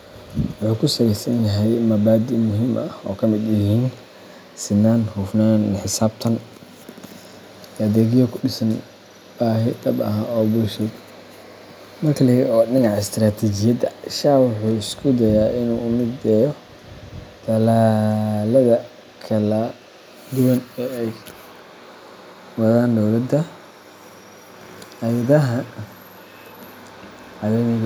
wuxuu kusaaleysan yahay mubaadin muhiim ay kamid yihiin sinaan, xufnaan iyo xisabtan, adeegyo kudhisan baahi dhab ah oo bulshada, marka laga eego dhinaca istaraatijiyada SHA Wuxuu iskude'a inu mideeyo talaalada kala duban ee wadaan dowlada, hayadaha caalamiga